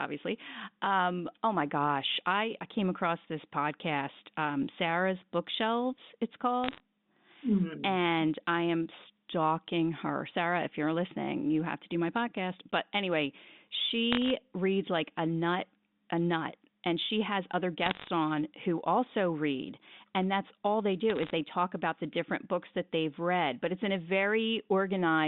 obviously. Um, oh my gosh, I, I came across this podcast, um, Sarah's Bookshelves, it's called. Mm-hmm. And I am stalking her. Sarah, if you're listening, you have to do my podcast. But anyway, she reads like a nut, a nut and she has other guests on who also read and that's all they do is they talk about the different books that they've read but it's in a very organized